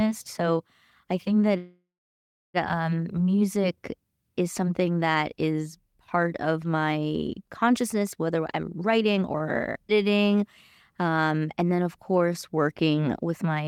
So I think that um, music is something that is part of my consciousness, whether I'm writing or editing. Um, and then, of course, working with my